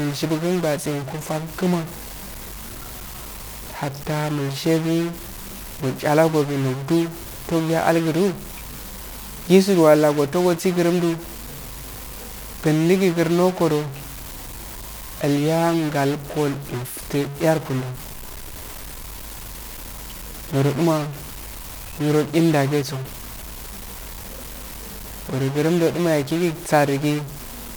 mishibuguh ngwagengo fagguma hatta milshegu ma chalago gi tokiya algugi jigu du walah gotosui gurrum yah hey gindigi gurnno kopdo ilya ngalko elftu err kun nodo duma niro imdda geso uwro girum ddo duma ehkigi gusa dughi